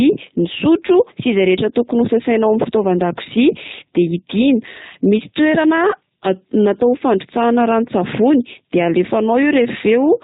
ny sotro sy izay rehetra tokony ho sasainao ao amin'y fitaovan-dakozia, de idina. Misy toerana a-natao fandrotsahana rano-tsavony de alefanao io rehefa avy eo.